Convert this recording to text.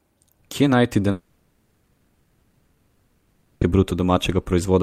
Kje najti bruto domačega proizvoda?